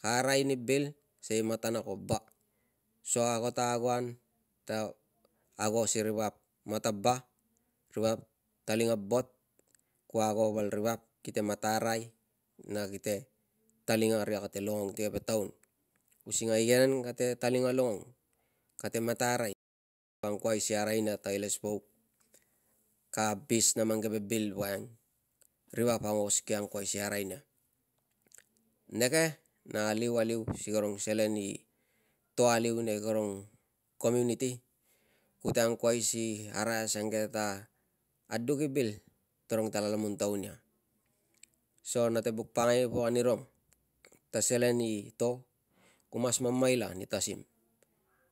Ka arai ni bil sikei matana ko ba so ago ta agoan ta ago si ri vap mata ba, ri vap talinga bot. Ku ago val ri vap mata arai na kite talingaria kate longong si keve taun using a igenen kate talinga longong, kate mata arai angkuai si arainia ta ilesvauk ka abis na mang keve bil woiang ri vap aungos kio nap si ki arai nia. Neke na aliu aliu si karung selen i to aliu nei karung komuniti kute angkuai si arai asange ta aduk i bil tarung tala lomontaun ia. So nate buk pakangai pok anirung ta selen i to, ku mas mamaila ani tasim,